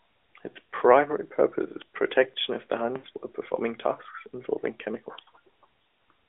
Its primary purpose is protection of the hands while performing tasks involving chemicals.